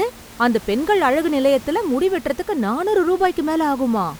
அந்த பெண்கள் அழகு நிலையத்துல முடி வெட்றதுக்கு நானூறு ரூபாய்க்கு மேல ஆகுமா?